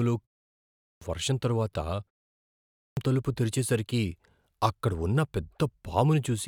వర్షం తరువాత, తలుపు తెరిచేసరికి, అక్కడ ఉన్న పెద్ద పామును చూసి